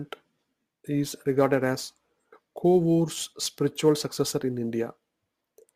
is regarded as Kovoor's spiritual successor in India.